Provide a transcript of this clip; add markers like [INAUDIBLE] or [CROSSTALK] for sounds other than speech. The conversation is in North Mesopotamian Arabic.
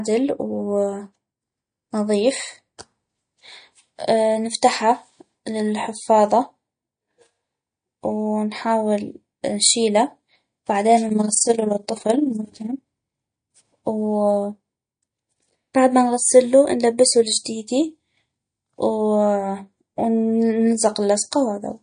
عدل ونظيف نفتحا للحفاظة ونحاول نشيلا وبعدين نغسلو للطفل [NOISE] وبعد ما نغلسو نلبسو الجديدي ونلزق [HESITATION] اللزقة وهذا هو